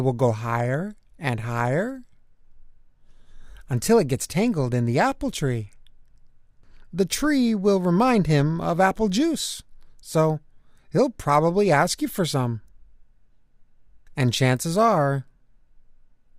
will go higher and higher until it gets tangled in the apple tree. The tree will remind him of apple juice, so he'll probably ask you for some. And chances are,